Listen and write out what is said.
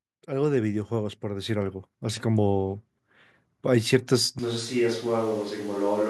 algo de videojuegos, por decir algo. Así como hay ciertas, no sé si has jugado así como LOL